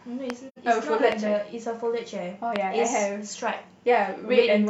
you know is is not like the is a folded chair is stripe red in